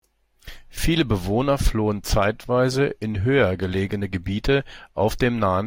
Viele Bewohner flohen zeitweise in höher gelegene Gebiete auf dem nahen